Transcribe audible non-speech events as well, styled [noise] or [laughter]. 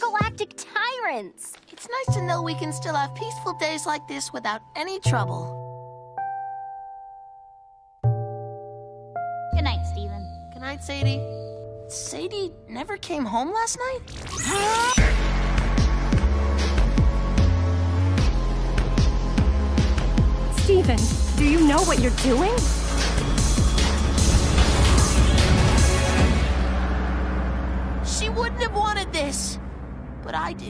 intergalactic tyrants. It's nice to know we can still have peaceful days like this without any trouble. Good night, Steven. Good night, Sadie. Sadie never came home last night? [gasps] [gasps] Steven, do you know what you're doing? She wouldn't have wanted this, but I do.